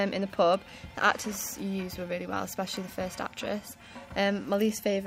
in the pub. The actors used were really well, especially the first actress. Um, my least favourite